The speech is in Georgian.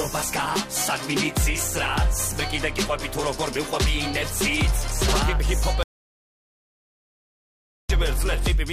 გა საკმინიცის რაც მე კიდე გიყვები თუ როგორ მივყვები ინერციით ჰიპ ჰიპოპერი გარეშე ვერძლებ ტიპი